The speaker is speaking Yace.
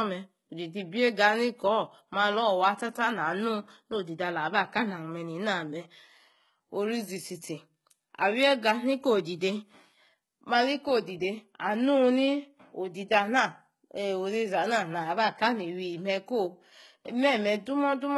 me. Anyeta obiega ni kor malor wasta sta na nung no dide alawor abakanung me nina me. Orizi tsi tsi awiega, nikk odide, malikodide a nung ni ni ori zi ana na ba ka niwi me ko. Meme dumo̱ dumo̱